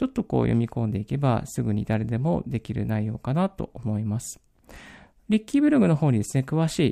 ょっとこう読み込んでいけば、すぐに誰でもできる内容かなと思います。リッキーブログの方にですね、詳しい、